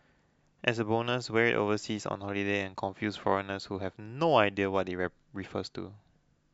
as a bonus wear it overseas on holiday and confuse foreigners who have no idea what it refers to